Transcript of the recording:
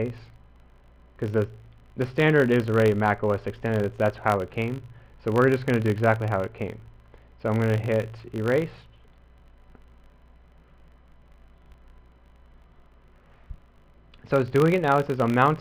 case because the, the standard is already Mac OS Extended. That's, that's how it came. So we're just going to do exactly how it came. So I'm going to hit Erase. So it's doing it now. It says I'm